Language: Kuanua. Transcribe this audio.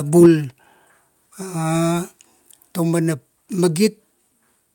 Ta umana magit